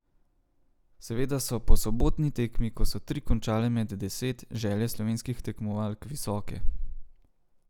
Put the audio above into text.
Seveda so po sobotni tekmi, ko so tri končale med deset, želje slovenskih tekmovalk visoke.